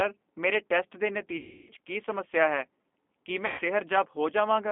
ਮੇਰੇ ਟੈਸਟ ਦੇ ਨਤੀਜਿਆਂ ਵਿੱਚ ਕੀ ਸਮੱਸਿਆ ਹੈ? ਕੀ ਮੈਂ ਸਿਹਰਜਾਬ ਹੋ ਜਾਵਾਂਗਾ?